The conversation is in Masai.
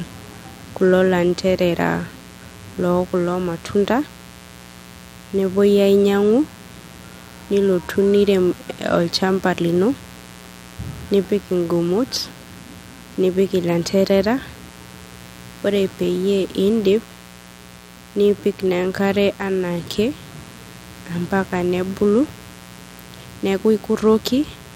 kulo lantereera lookulo  matunda nepuoi ainyang'u nilotu nirem olchamba lino, nipik ingumot nipik ilanteerera, ore peyie indip nipik naaenkare anaake ampaka nebulu, neaku ikurroki